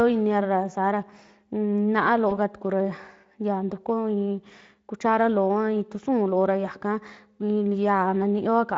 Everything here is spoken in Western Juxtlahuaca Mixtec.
inira sara unaaloo katura ya ntukuo i'i cuchara loo a i'i tu su'u loo ra yaka iyaa ntanioa